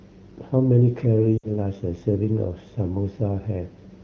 how many calories does a serving of Samosa have